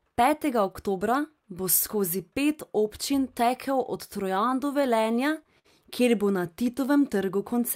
Petega oktobra bo skozi pet občin tekel od Trojan do Velenja, kjer bo na Titovem trgu